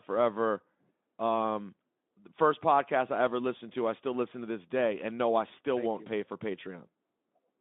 forever. Um, first podcast I ever listened to. I still listen to this day, and no, I still Thank won't you. pay for Patreon.